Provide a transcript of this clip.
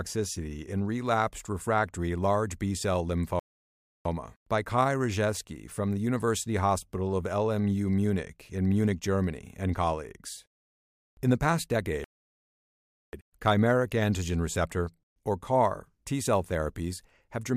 toxicity in relapsed refractory large B cell lymphoma, by Kai Rejeski from the University Hospital of LMU Munich in Munich, Germany, and colleagues. In the past decade, chimeric antigen receptor, or CAR, T cell therapies have